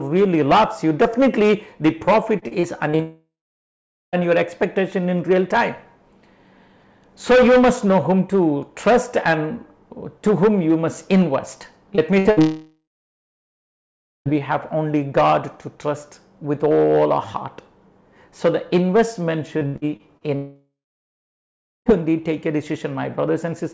really loves you, definitely the profit is unimaginable than your expectation in real time. So you must know whom to trust and to whom you must invest. Let me tell we have only God to trust with all our heart. So the investment should be in 2020, take a decision, my brothers and